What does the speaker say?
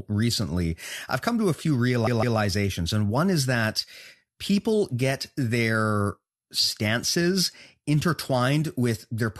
recently, I've come to a few realizations. And one is that people get their stances intertwined with their